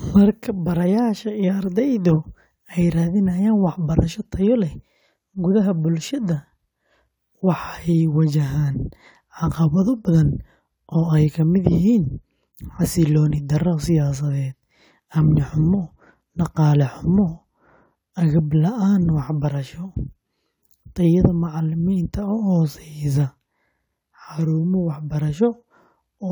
Marka barayaasha iyo ardaydu ay raadinayaan waxbarasho tayo leh gudaha bulshada, waxay wajahaan caqabado badan oo ay ka mid yihiin xasilooni darro siyaasadeed, amni xumo, dhaqaale xumo, agab la’aan waxbarasho, tayada macallimiinta oo hooseysa, xarumo waxbarasho